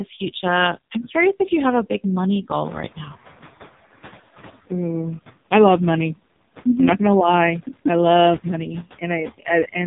future. I'm curious if you have a big money goal right now. Ooh, I love money. Mm-hmm. I'm not going to lie. I love money and I, I and